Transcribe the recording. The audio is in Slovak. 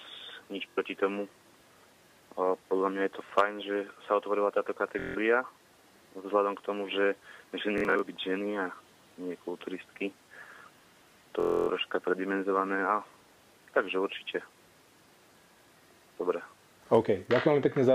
nič proti tomu. Podľa mňa je to fajn, že sa otvorila táto kategória, vzhľadom k tomu, že ženy majú byť ženy a nie kulturistky. To troška predimenzované a takže určite Dobre. OK. Ďakujem veľmi pekne za